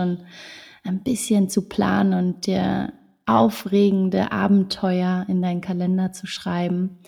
schon ein bisschen zu planen und dir aufregende Abenteuer in deinen Kalender zu schreiben,